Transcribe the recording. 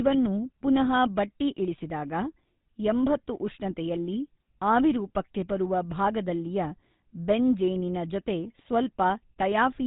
ಇವನ್ನು ಪುನಃ ಬಟ್ಟಿ ಇಳಿಸಿದಾಗ ಎಂಬತ್ತು ಉಷ್ೞತೆಯಲ್ಲಿ ಆವಿರೂಪಕ್ಕೆ ಬರುವ ಭಾಗದಲ್ಲಿಯ ಬೆನ್ ಜ಼ೀನಿನ ಜೊತೆ ಸ್ವಲ್ಪ ತಯಾಫೀನೂ